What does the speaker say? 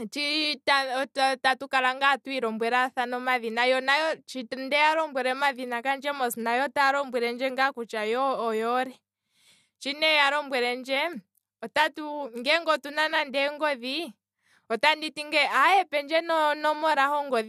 tatu kala tatu ilombwele omadhina, nayo shi ndeya lombwele omadhina gandje mos nayo otaya lombwelendje ngaa kutya yo oyo oole, shi nee ya lombwelendje otatu, ngele ondina ongodhi otatu, otandi ne aye pendje onomola hongodhi